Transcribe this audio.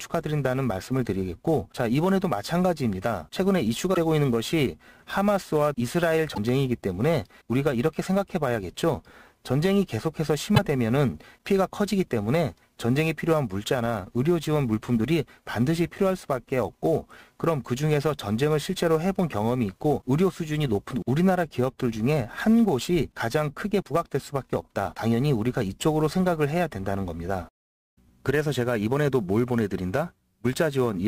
축하드린다는 말씀을 드리겠고 자 이번에도 마찬가지입니다. 최근에 이슈가 되고 있는 것이 하마스와 이스라엘 전쟁이기 때문에 우리가 이렇게 생각해 봐야겠죠. 전쟁이 계속해서 심화되면은 피해가 커지기 때문에 전쟁에 필요한 물자나 의료 지원 물품들이 반드시 필요할 수밖에 없고 그럼 그 중에서 전쟁을 실제로 해본 경험이 있고 의료 수준이 높은 우리나라 기업들 중에 한 곳이 가장 크게 부각될 수밖에 없다. 당연히 우리가 이쪽으로 생각을 해야 된다는 겁니다. 그래서 제가 이번에도 뭘 보내드린다? 물자 지원